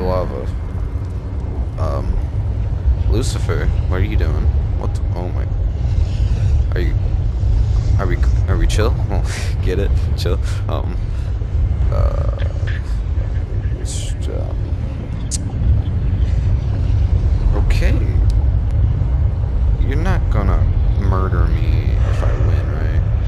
lava? Um, Lucifer, what are you doing? What? The, oh my. Are you? Are we? Are we chill? Oh, get it? Chill. Um. Uh. um okay. You're not gonna murder me if I win, right?